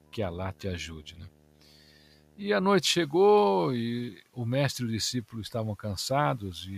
que Alá te ajude. Né? E a noite chegou e o mestre e o discípulo estavam cansados